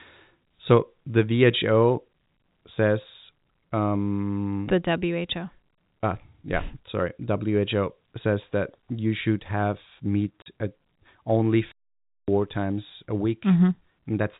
So the WHO says um, the WHO. Ah, uh, yeah. Sorry, WHO says that you should have meat at only three four times a week. Mm-hmm. And that's